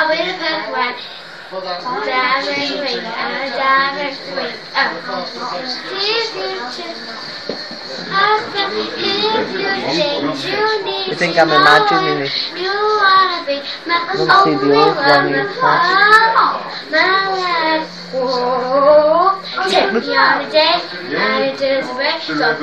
I'll be the perfect one. Diamond ring, a diamond ring, oh. You think I'm imagining it? Let's see the old one here every holiday, and it is red, so we